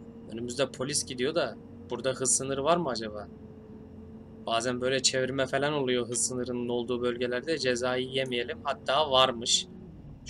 Önümüzde polis gidiyor da burada hız sınırı var mı acaba? Bazen böyle çevirme falan oluyor hız sınırının olduğu bölgelerde. Cezayı yemeyelim. Hatta varmış.